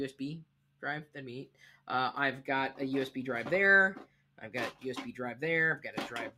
USB drive. That'd be neat. Uh, I've got a USB drive there. I've got USB drive there. I've got a drive